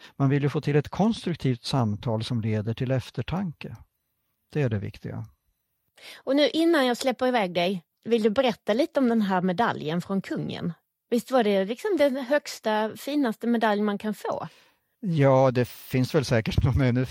man vill ju få till ett konstruktivt samtal som leder till eftertanke. Det är det viktiga. Och nu innan jag släpper iväg dig, vill du berätta lite om den här medaljen från kungen? Visst var det liksom den högsta, finaste medalj man kan få? Ja, det finns väl säkert någon ännu